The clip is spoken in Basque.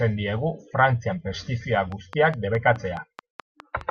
diegu Frantzian pestizida guztiak debekatzea.